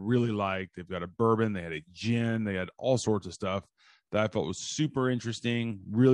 really like. They've got a bourbon. They had a gin. They had all sorts of stuff that I felt was super interesting, really